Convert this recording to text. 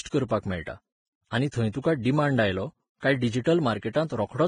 करपाक मेळटा, आनी थंय तुका डिमाण्ड आयलो, काय डिजिटल मार्केटांत रोखडोच